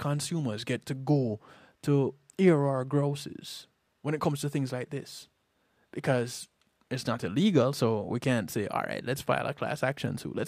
consumers get to go to air our grievances when it comes to things like this? Because it's not illegal, so we can't say, all right, let's file a class action suit. Let's